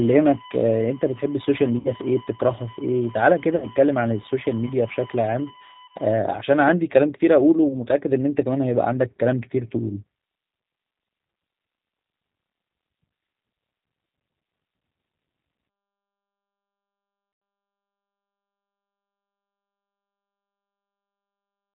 اكلمك آه، انت بتحب السوشيال ميديا في ايه بتكرهها في ايه تعالى كده نتكلم عن السوشيال ميديا بشكل عام آه، عشان عندي كلام كتير اقوله ومتأكد ان انت كمان هيبقى عندك كلام كتير تقوله